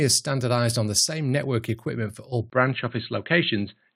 has standardized on the same network equipment for all branch office locations,